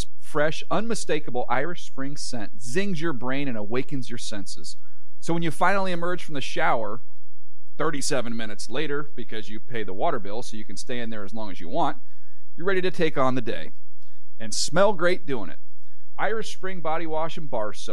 fresh, unmistakable Irish Spring scent zings your brain and awakens your senses. So when you finally emerge from the shower, 37 minutes later, because you pay the water bill so you can stay in there as long as you want, you're ready to take on the day and smell great doing it. Irish Spring Body Wash and Bar Soap.